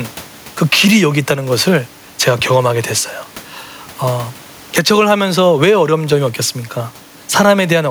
그 길이 여기 있다는 것을 제가 경험하게 됐어요. 어, 개척을 하면서 왜 어려운 점이 없겠습니까? 사람에 대한